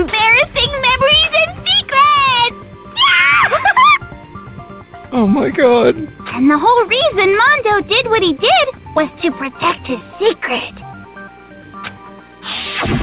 Embarrassing memories and secrets! Yeah! oh my god. And the whole reason Mondo did what he did was to protect his secret.